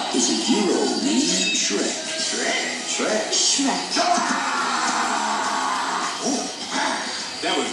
It's a hero named Shrek. Shrek? Shrek. Shrek. Ah! That was